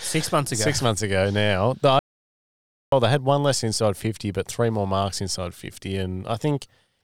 Six months ago. Six months ago now. I well, they had one less inside 50, but three more marks inside 50. And I think